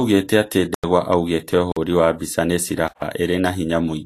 augĩte atĩ Ndegwa augĩte ũhũri wa mbica nĩ siraha ĩrĩ na hinya mũingi